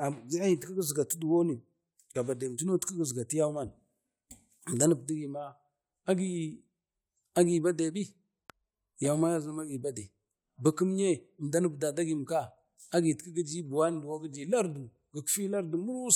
agi no gizgatu duwoni gabadem cun no gisga tum yauman emdam ebdugi ma awan nemdam agi bade bi yauma nazino ma agi bade bikim yee emdam dadagimka agitu kiji buwan duwa gi ji lardu gigfi lardu muruusa